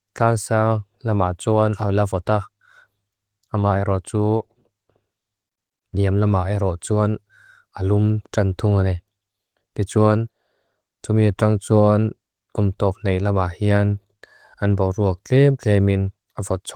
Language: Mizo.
Kansa lamachuan alavotak. Amaerochu, niem lamaerochuan alum tantungane. Tichuan, tumiedangchuan kum tokne labahian. Anboruak gleem gleemin avot